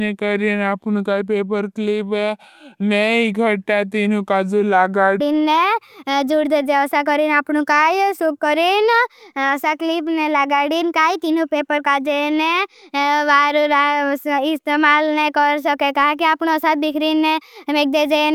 ने करें आपनो काई पेपर क्लिप ने इख़टा तीनो काजु लगड़ीन ने जूड़ देजे होसा करें। आपनो काई शुब करें होसा क्लिप ने लगड़ीन काई तीनो काई जेने वारु इस्तमाल ने कर सके। काई के आपनो साथ बिखरीन ने मेगदे जेने